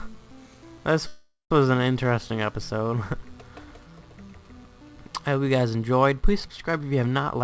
this was an interesting episode. I hope you guys enjoyed. Please subscribe if you have not,